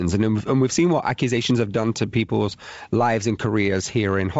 and and we've seen what accusations have done to people's lives and careers here in